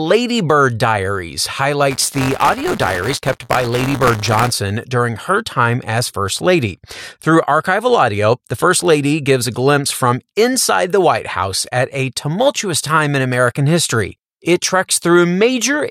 Lady Bird Diaries highlights the audio diaries kept by Lady Bird Johnson during her time as First Lady. Through archival audio, the First Lady gives a glimpse from inside the White House at a tumultuous time in American history. It treks through major